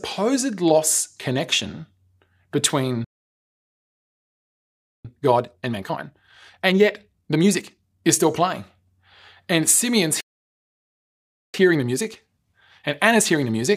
supposed lost connection between God and mankind. And yet, the music is still playing and Simeon's hearing the music, and Anna's hearing the music,